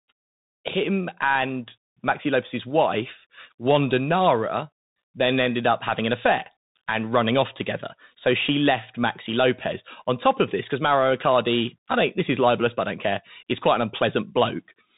him and Maxi Lopez's wife, Wanda Nara, then ended up having an affair and running off together. So she left Maxi Lopez. On top of this, because Mauro Icardi, I don't, this is libelous, but I don't care, is quite an unpleasant bloke.